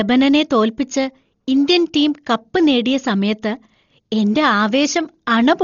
ലെബനനെ തോൽപ്പിച്ച് Indian team cup നേടിയ സമയത്ത് എന്‍റെ ആവേശം അണപൊട്ടി.